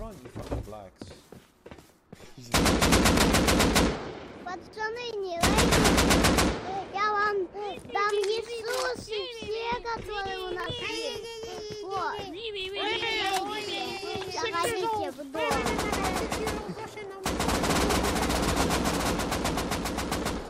front, you fucking blacks. What's on you? Я вам дам Иисус и все, которые у нас есть. Вот. Заходите в дом.